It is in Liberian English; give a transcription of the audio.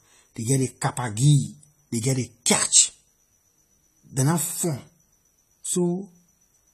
they geh ley kapagi they ley cash dah nah fun so